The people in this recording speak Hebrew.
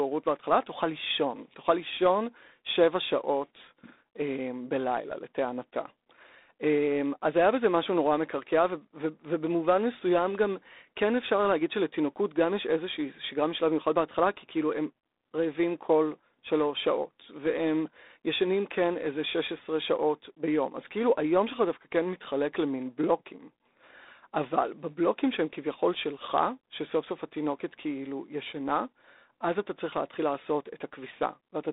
הורות בהתחלה, תוכל לישון. תוכל לישון שבע שעות אה, בלילה, לטענתה. אה, אז היה בזה משהו נורא מקרקע, ובמובן מסוים גם כן אפשר להגיד שלתינוקות גם יש איזושהי שגרה משלב מיוחד בהתחלה, כי כאילו הם רעבים כל... שלוש שעות, והם ישנים כן איזה 16 שעות ביום. אז כאילו היום שלך דווקא כן מתחלק למין בלוקים. אבל בבלוקים שהם כביכול שלך, שסוף סוף התינוקת כאילו ישנה, אז אתה צריך להתחיל לעשות את הכביסה, ואתה